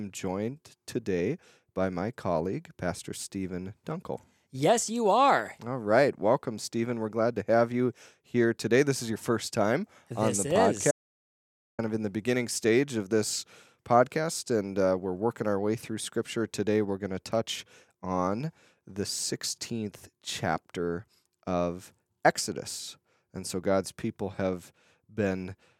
joined today by my colleague, Pastor Steven Dunkel. Yes, you are. All right. Welcome, Steven. We're glad to have you here today. This is your first time on this the is. podcast. kind of in the beginning stage of this podcast, and uh, we're working our way through scripture. Today, we're going to touch on the 16th chapter of Exodus. And so, God's people have been